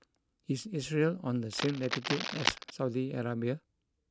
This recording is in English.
is Israel on the same latitude as Saudi Arabia